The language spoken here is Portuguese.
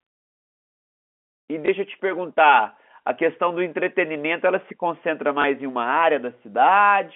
E deixa eu te perguntar, a questão do entretenimento, ela se concentra mais em uma área da cidade?